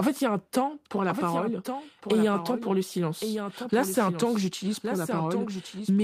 en fait, il y a un temps pour la parole et il y a un temps pour le silence. Là, c'est un temps que j'utilise pour